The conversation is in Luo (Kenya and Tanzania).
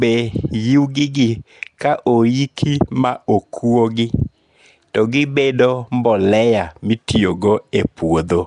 be yugi gi ka oiki ma okuogi to gibedo mboleya mitiyogo e puodho